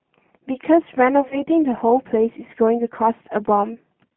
because renovating the whole place is going to cost a bomb